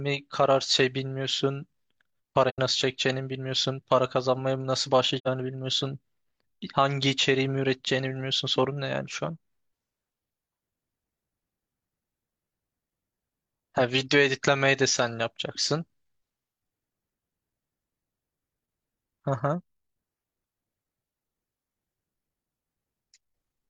mi karar şey bilmiyorsun? Parayı nasıl çekeceğini bilmiyorsun. Para kazanmaya mı nasıl başlayacağını bilmiyorsun. Hangi içeriği mi üreteceğini bilmiyorsun. Sorun ne yani şu an? Ha, video editlemeyi de sen yapacaksın. Aha.